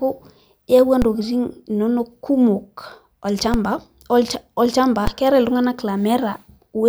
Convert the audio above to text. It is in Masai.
iyaua ntokitin inonok kumok olchampa. keetae iltunganak laa meeta uwezo naidim